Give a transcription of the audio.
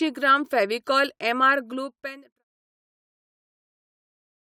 ग्राम Fevicol MR glue pen transparent adhesive ची किंमत